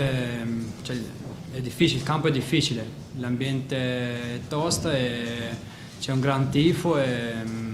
mm, cioè, è difficile, il campo è difficile, l'ambiente è tosta e c'è un gran tifo e